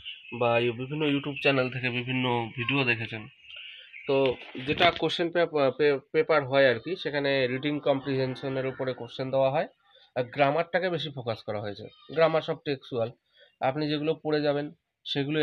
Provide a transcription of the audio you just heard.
বা বিভিন্ন YouTube channel থেকে বিভিন্ন ভিডিও দেখেছেন তো যেটা কোশ্চেন পেপার হয় আর কি সেখানে রিডিং কম্প্রিহেনশনের উপরে কোশ্চেন দেওয়া হয় আর গ্রামারটাকে বেশি ফোকাস করা হয়েছে গ্রামার সব টেক্সুয়াল আপনি যেগুলো পড়ে যাবেন সেগুলোই